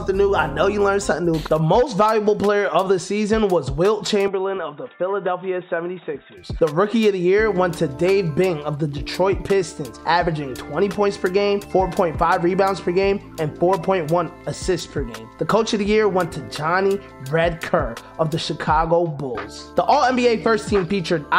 something new. I know you learned something new. The most valuable player of the season was Wilt Chamberlain of the Philadelphia 76ers. The Rookie of the Year went to Dave Bing of the Detroit Pistons, averaging 20 points per game, 4.5 rebounds per game, and 4.1 assists per game. The Coach of the Year went to Johnny Red Kerr of the Chicago Bulls. The All-NBA First Team featured